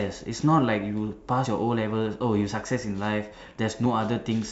is not like you pass your O-levels oh you success in life theres no other things